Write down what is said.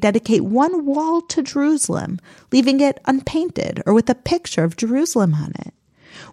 dedicate one wall to Jerusalem, leaving it unpainted or with a picture of Jerusalem on it.